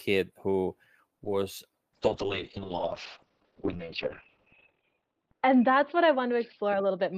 kid who was totally in love with nature. And that's what I want to explore a little bit